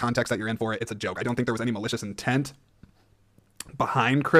context that you're in for it. It's a joke. I don't think there was any malicious intent behind Chris